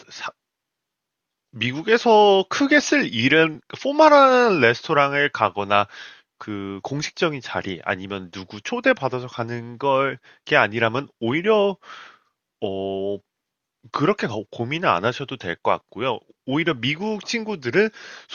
사- 미국에서 크게 쓸 일은 포멀한 레스토랑을 가거나 그 공식적인 자리 아니면 누구 초대받아서 가는 걸 게 아니라면 오히려 어 그렇게 거- 고민을 안 하셔도 될 것 같고요. 오히려 미국 친구들은